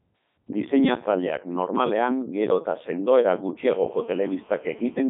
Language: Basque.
Diseinatzaileak, normalean, gero eta sendoera gutxiagoko telebistak egiten